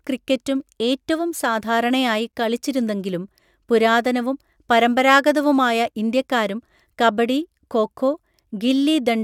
ക്രിക്കറ്റും ഏറ്റവും സാധാരണയായി കളിച്ചിരുന്നെങ്കിലും, പുരാതനവും പരമ്പരാഗതവുമായ ഇന്ത്യക്കാരും കബഡി, ഖോ ഖോ, ഗില്ലി ദണ്ഡ